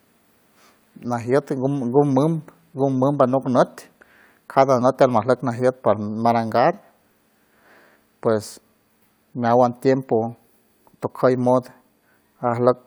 Najiet gumum gumum banot nüt cada nüt almajleck najiet parmarangat pues meawan tiempo tokey mod ajluck.